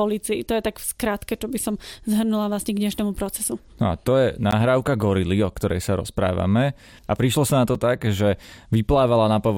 policii. To je tak v skratke, čo by som zhrnula vlastne k dnešnému procesu. No a to je nahrávka gorily, o ktorej sa rozprávame. A prišlo sa na to tak, že vyplávala na